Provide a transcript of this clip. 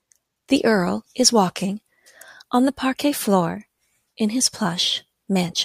The earl is walking on the parquet floor in his plush mansion.